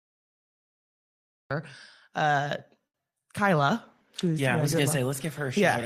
Uh, Kyla, who's yeah, I was gonna love. say let's give her a yeah, shout